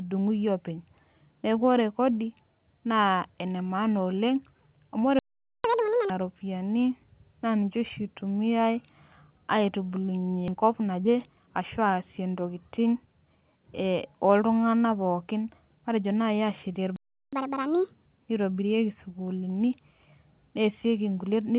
idungu iyie openly. neeku ore Kodi naa ene maana oleng. amu ore pee edunguni Nena ropiyiani naa ninche oshi itumiae aitubulu ye enkop naje ashu aq intokitin ooltunganak pookin. matejo naaji aashetie ilbarinarani, nitobirirki isukulini, nitobiraki